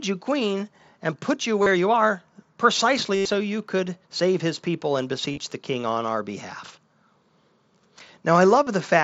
you queen and put you where you are precisely so you could save his people and beseech the king on our behalf. Now, I love the fact